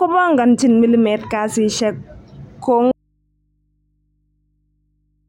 kipongonchin milimet kasishek